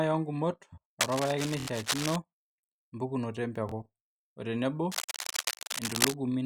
oongumot oorpaek naishiaakino, mpukunot empeku, ootenebo oentulugumi